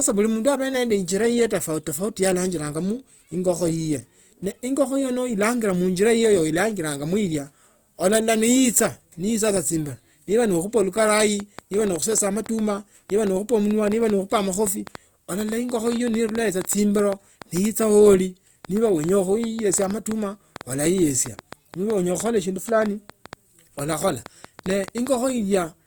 buli mundu alinende injira yiye yalondolamo ingokho yiye ingokho noulilangilamo ndunjila yiyo yo uchilangamo ulalola neyioha neyicha chimbilo nowenya anyala khukhupa lukarai, onyala, khusesia, matuma. Ibe ne khupwa mnwa nib ani khukhupa makofi onyola ingokho yiyo nirula chimbilo ni iichune uli kila wenya khuiseya amatuma ola iyesia niba wenya khukhola shindu fulani olakhola se ingokho ila